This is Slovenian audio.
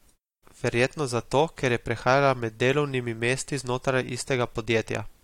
Verjetno zato, ker je prehajala med delovnimi mesti znotraj istega podjetja.